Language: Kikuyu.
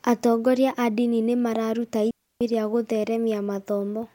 Atongoria a ndini nĩ mararuta rĩa gũtheremia mathomo.